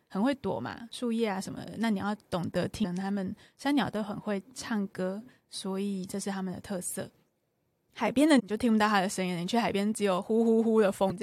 很会躲嘛，树叶啊什么的。那你要懂得听声，他们山鸟都很会唱歌，所以这是他们的特色。海边的你就听不到它的声音，你去海边只有呼呼呼的风这